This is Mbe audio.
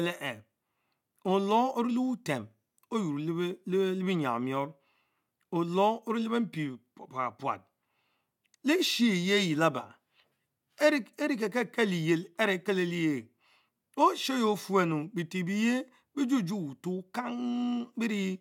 enh, olor orie le wutem oyuan le bie Nyamemior olor orie le benpie pus-pus punt, lee sine expen eyle laba erie ke- kekel Leyel avech eketetch, le ishie eyeh Afueru, butch ebeye kee dzun dzun utuch kang berie